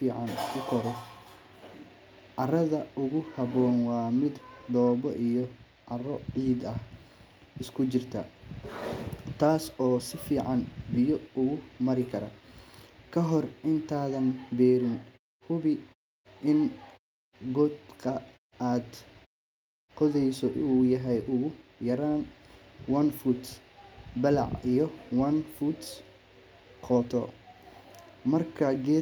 fiican u koro. Carrada ugu habboon waa mid dhoobo iyo carro ciid ah isku jirta, taas oo si fiican biyo ugu mari kara. Ka hor intaadan beerin, hubi in godka aad qodayso uu yahay ugu yaraan one foot ballac iyo one foot qoto. Marka